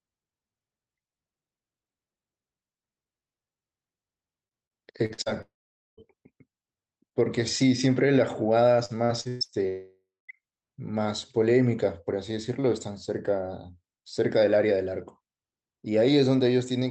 Exacto, Porque sí, siempre las jugadas más, este, más polémicas, por así decirlo, están cerca, cerca del área del arco. Y ahí es donde ellos tienen